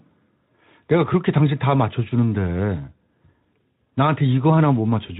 내가 그렇게 당신 다 맞춰주는데 나한테 이거 하나 못 맞춰줘?